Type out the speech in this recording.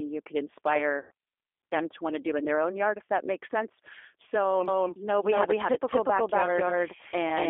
you could inspire them to want to do in their own yard, if that makes sense. So, you know, we have a typical backyard and